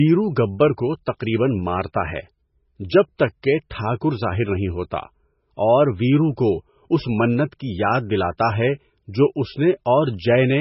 ویرو گبر کو تقریباً مارتا ہے جب تک کہ ٹھاکر ظاہر نہیں ہوتا اور ویرو کو اس منت کی یاد دلاتا ہے جو اس نے اور جئے نے